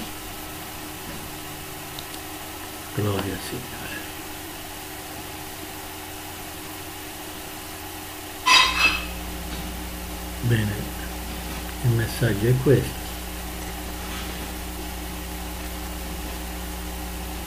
Gloria Signore. Bene, il messaggio è questo.